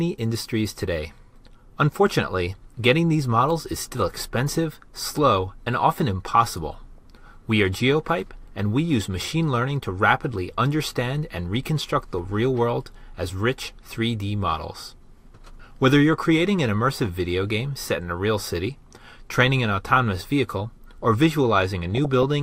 industries today. Unfortunately, getting these models is still expensive, slow, and often impossible. We are GeoPipe, and we use machine learning to rapidly understand and reconstruct the real world as rich 3D models. Whether you're creating an immersive video game set in a real city, training an autonomous vehicle, or visualizing a new building